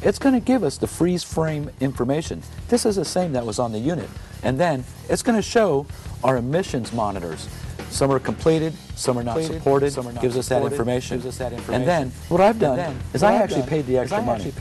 it's going to give us the freeze frame information. This is the same that was on the unit. And then it's going to show our emissions monitors. Some are completed, some are not supported, gives us that information. And then what I've done is I actually paid the extra money.